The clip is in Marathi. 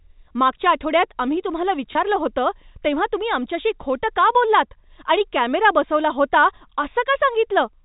मागच्या आठवड्यात आम्ही तुम्हाला विचारलं होतं तेव्हा तुम्ही आमच्याशी खोटं का बोललात आणि कॅमेरा बसवला होता असं का सांगितलं?